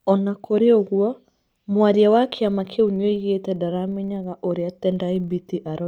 O na kũrĩ ũguo, mwaria wa kĩama kĩu nĩoigĩte ndaramenyaga ũrĩa Tendai Biti